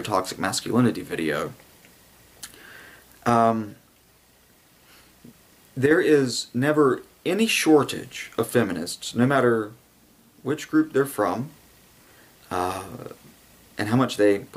toxic masculinity video. Um, there is never any shortage of feminists, no matter which group they're from, uh, and how much they